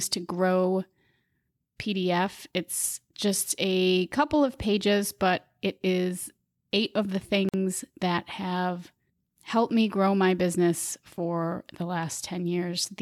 to grow PDF. It's just a couple of pages, but it is eight of the things that have helped me grow my business for the last 10 years.